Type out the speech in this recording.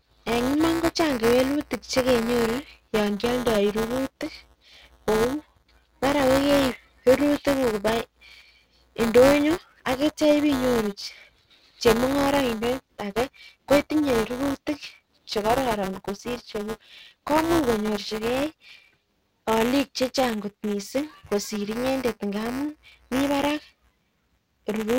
Eng iman ko chan'g kewelutik yon kioldoi rurutik. Eng kokeip rurutik koba ndoyo akitio ibeinyoru chemung'oraindet ake kotinyei rurutik chekororon kosir chekung'et cheguk. Komuch koyorchikei olik checha'g kot mising kosir inyendet ngamun mii barak